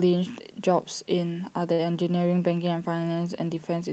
clinched jobs in are the engineering banking and finance and defence